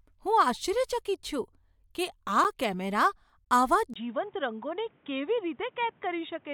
હું આશ્ચર્યચકિત છું કે આ કેમેરા આવા જીવંત રંગોને કેવી રીતે કેદ કરી શકે